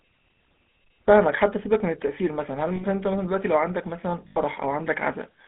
فاهمك حتى سيبك من التاثير مثلا هل مثلا انت مثلا دلوقتي لو عندك مثلا فرح او عندك عزاء